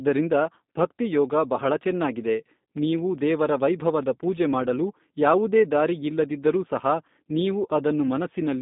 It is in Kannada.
ಆದ್ದರಿಂದ ಭಕ್ತಿ ಯೋಗ ಬಹಳ ಚೆನ್ನಾಗಿದೆ ನೀವು ದೇವರ ವೈಭವದ ಪೂಜೆ ಮಾಡಲು ಯಾವುದೇ ದಾರಿಯಿಲ್ಲದಿದ್ದರು ಸಹ ನೀವು ಅದನ್ನು ಮನಸ್ಸಿನಲ್ಲಿಯೆ